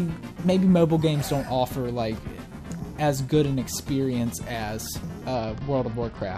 maybe mobile games don't offer like as good an experience as uh, World of Warcraft,